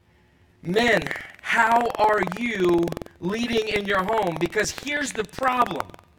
Men, how are you leading in your home? Because here's the problem